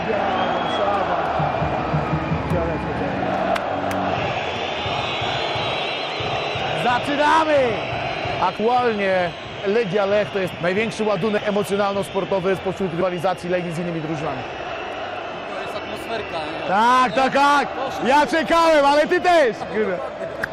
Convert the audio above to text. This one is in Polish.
Zaczynamy! Aktualnie Legia Lech to jest największy ładunek emocjonalno-sportowy spośród rywalizacji Legii z innymi drużynami. To jest atmosferka. Nie? Tak, tak, tak. Ja czekałem, ale ty też.